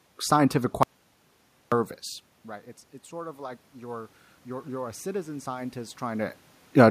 scientific question service right it's it's sort of like you're you're you're a citizen scientist trying to you uh, know,